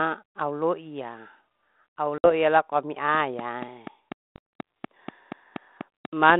au loiya. au loiya laka miaayae